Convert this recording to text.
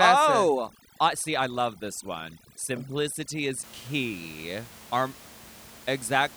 that's oh. I see. I love this one. Simplicity is key. Our exactly,